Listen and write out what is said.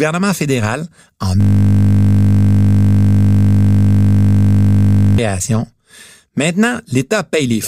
gouvernement fédéral en création. Maintenant, l'État paye les